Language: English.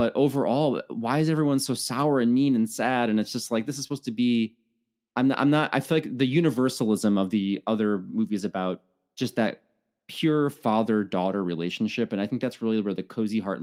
overall, why is everyone so sour and mean and sad? And it's just like this is supposed to be. I'm not, I'm not. I feel like the universalism of the other movies about just that pure father daughter relationship, and I think that's really where the cozy heart